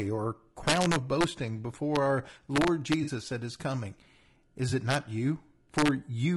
or crown of boasting before our Lord Jesus at his coming? Is it not you? For you